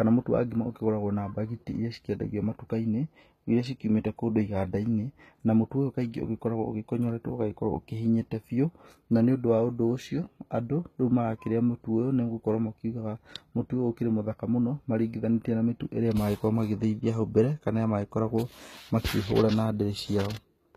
kana mũtũ wa ngĩma ũkĩgũragwo na bagiti iria ciendagĩo matukainĩ iria cikĩũmĩte kũndũ iganda inĩ, na mũtũ ũyũ kaĩngĩ nĩ ũkoragwo ũkonyoretwo na ũkĩhĩnyĩte bĩũ na nĩ ũndũ wa ũndũ ũcio andũ rĩũ nĩmarakĩrĩa mũtũ ũyũ nĩ gũkorwo makĩũgaga mũtũ ũyũ ũkĩrĩ wĩ mũthaka mũno makĩrigithania na mĩtũ ĩrĩa magĩthĩithagĩa haũ mbere kana magĩkoragwo makĩhũra na ndĩrĩ ciao.